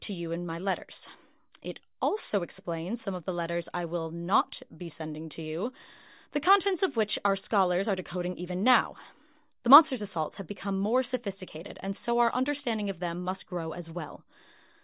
to you in my letters. It also explains some of the letters I will not be sending to you, the contents of which our scholars are decoding even now. The monster's assaults have become more sophisticated, and so our understanding of them must grow as well.